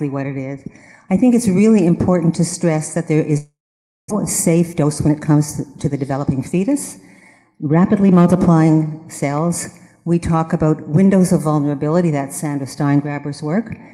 what it is. I think it's really important to stress that there is no safe dose when it comes to the developing fetus, rapidly multiplying cells, we talk about windows of vulnerability, that's Sandra Steingraber's work.